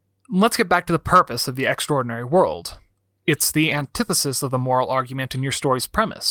Let's get back to the purpose of the extraordinary world. It's the antithesis of the moral argument in your story's premise,